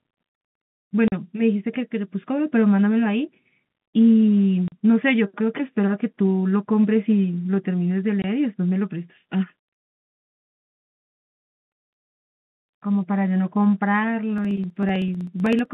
Bueno, me dijiste que el crepúsculo, pero mándamelo ahí. Y no sé, yo creo que espero a que tú lo compres y lo termines de leer y después me lo prestas. Ah, como para yo no comprarlo y por ahí va y lo